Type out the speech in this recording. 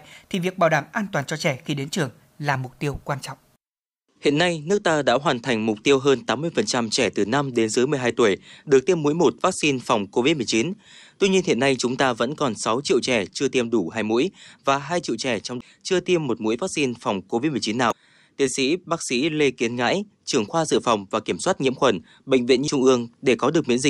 thì việc bảo đảm an toàn cho trẻ khi đến trường là mục tiêu quan trọng. Hiện nay, nước ta đã hoàn thành mục tiêu hơn 80% trẻ từ 5 đến dưới 12 tuổi được tiêm mũi 1 vaccine phòng COVID-19. Tuy nhiên hiện nay chúng ta vẫn còn 6 triệu trẻ chưa tiêm đủ hai mũi và 2 triệu trẻ trong chưa tiêm một mũi vaccine phòng COVID-19 nào. Tiến sĩ bác sĩ Lê Kiến Ngãi, trưởng khoa dự phòng và kiểm soát nhiễm khuẩn Bệnh viện Nhi Trung ương để có được miễn dịch